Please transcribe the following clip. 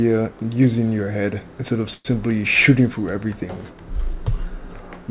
area using your head instead of simply shooting through everything